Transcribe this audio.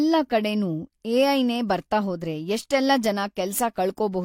ಎಲ್ಲಾ ಕಡೆನೂ ಎ.ಐ.ನೇ ಬರ್ತಾ ಹೋದ್ರೆ ಎಷ್ಟೆಲ್ಲ ಜನ ಕೆಲ್ಸ ಕಳ್ಕೊಬಹುದು